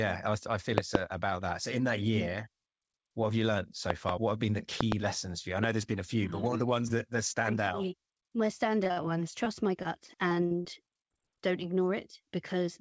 Yeah, I, I feel it's a, uh, about that. So in that mm. year, what have you learned so far? What have been the key lessons for you? I know there's been a few, but what are the ones that, that stand out? My standout ones: trust my gut and don't ignore it, because